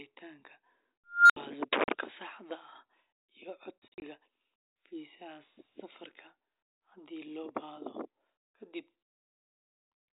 helitaanka baasaboorka saxda ah iyo codsiga fiisaha safarka haddii loo baahdo. Kadib,